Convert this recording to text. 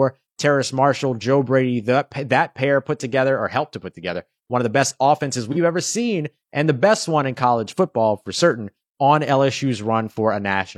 Terrace Marshall, Joe Brady, the, that pair put together or helped to put together one of the best offenses we've ever seen, and the best one in college football for certain on LSU's run for a national